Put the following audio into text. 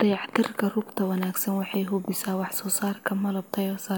Dayactirka rugta wanaagsan waxay hubisaa wax soo saarka malab tayo sare